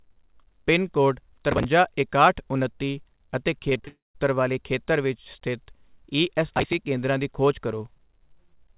Pin code ਤਰਵੰਜਾ ਇਕਾਹਠ ਉਨੱਤੀ ਅਤੇ ਖੇਤਰੀ ਦਫ਼ਤਰ ਵਾਲੇ ਖੇਤਰ ਵਿੱਚ ਸਥਿਤ ਈ ਐੱਸ ਆਈ ਸੀ ਕੇਂਦਰਾਂ ਦੀ ਖੋਜ ਕਰੋ।